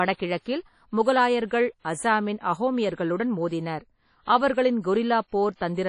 வடகிழக்கில், முகலாயர்கள் அஸ்ஸாமின் அஹோமியர்களுடன் மோதினர், அவர்களின் கொரில்லா போர்